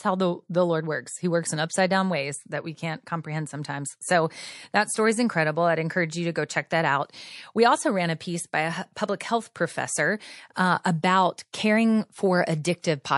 how the, the Lord works. He works in upside down ways that we can't comprehend sometimes. So that story is incredible. I'd encourage you to go check that out. We also ran a piece by a public health professor uh, about caring for addictive